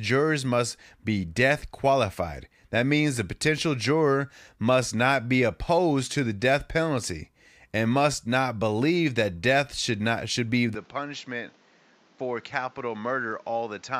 jurors must be death qualified. That means the potential juror must not be opposed to the death penalty and must not believe that death should not should be the punishment for capital murder all the